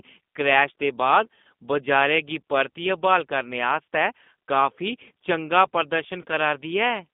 Crash दे बाद बजारै गी परतियै ब्हाल करने आस्तै काफी चंगा प्रदर्शन करा 'रदी ऐ।